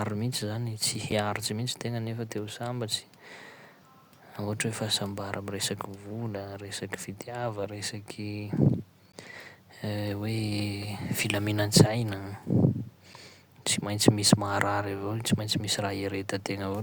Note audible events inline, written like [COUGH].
mihitsy zany, tsy hiaritsy mihitsy tegna nefa te ho sambatsy, ohatry hoe fahasambara am' resaky vola, resaky fitiava, resaky [NOISE] [HESITATION] hoe filaminan-tsaina, [NOISE] tsy maintsy misy maharary avao i, tsy maintsy misy raha iaretan-tegna avao